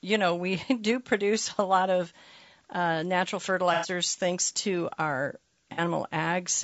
you know, we do produce a lot of uh, natural fertilizers thanks to our animal ag